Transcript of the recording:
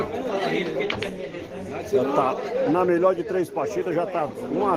Já tá na melhor de três partidas, já tá 1x0